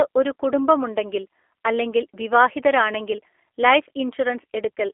ഒരു കുടുംബമുണ്ടെങ്കിൽ അല്ലെങ്കിൽ വിവാഹിതരാണെങ്കിൽ ലൈഫ് ഇൻഷുറൻസ് എടുക്കൽ